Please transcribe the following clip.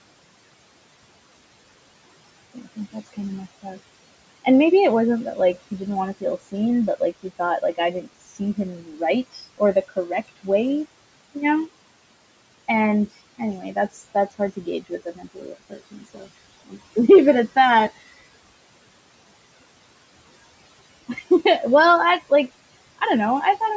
yeah, I think that's kind of messed up. And maybe it wasn't that like he didn't want to feel seen, but like he thought like I didn't see him right or the correct way, you know? And anyway, that's that's hard to gauge with a mentally ill person, so I'll leave it at that. Well, I like I don't know. I thought it